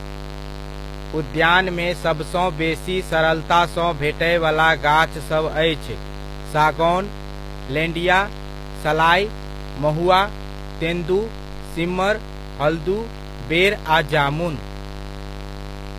उद्यानमे सबसँ बेसी सरलतासँ भेटय वला गाछ सभ अछि सागौन, लेंडिया, सलाइ, महुआ, तेंदू, सीमर, हल्दू, बेर आ जामुन।